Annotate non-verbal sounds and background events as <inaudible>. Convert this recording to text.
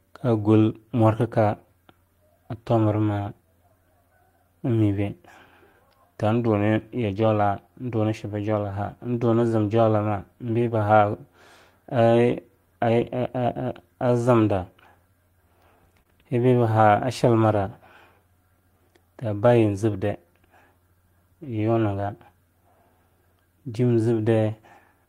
kagol mwarkka a tomrama nmmbe <noise> tandunya jaula'a endunshiba jau laha endunzim jaulima enbeba har i eee <noise> a zimda beba ha a chilmra tanbayin zibdai enyuniga jimzibdai